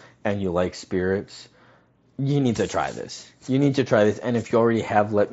and you like spirits, you need to try this. You need to try this. And if you already have, let